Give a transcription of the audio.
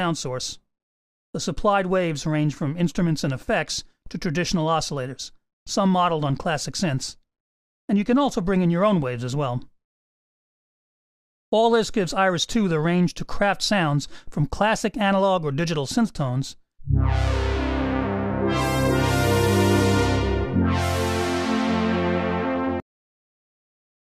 sound source. The supplied waves range from instruments and effects to traditional oscillators, some modeled on classic synths. And you can also bring in your own waves as well. All this gives Iris 2 the range to craft sounds from classic analog or digital synth tones